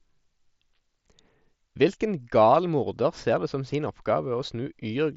Hvilken gal morder ser det som sin oppgave å snu yr